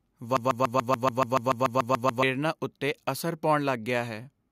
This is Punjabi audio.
ਪ੍ਰੇਰਣਾ ਉੱਤੇ ਅਸਰ ਪਾਉਣ ਲੱਗ ਗਿਆ ਹੈ।